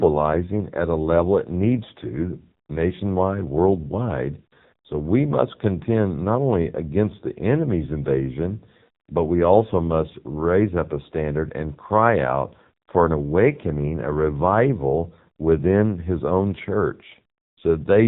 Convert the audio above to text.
mobilizing at a level it needs to, nationwide, worldwide. So we must contend not only against the enemy's invasion, but we also must raise up a standard and cry out for an awakening, a revival within his own church, so that they